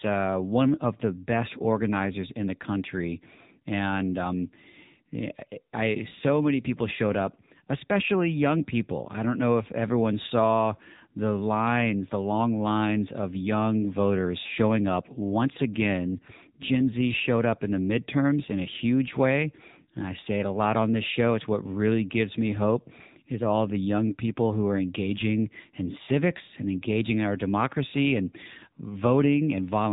uh, one of the best organizers in the country. And um, I so many people showed up, especially young people. I don't know if everyone saw the lines, the long lines of young voters showing up once again. Gen Z showed up in the midterms in a huge way. I say it a lot on this show. It's what really gives me hope is all the young people who are engaging in civics and engaging in our democracy and voting and